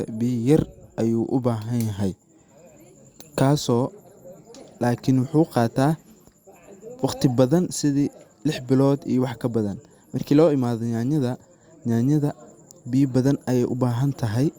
biya yar ayu ubahan yahay kaaso, lakiin wuxuu qaataa waqti badan sidii lix bilood iyo wax. kabadan. Markii lo imaado nyaanyada, nyaanyada biya badan ayay ubahantahay,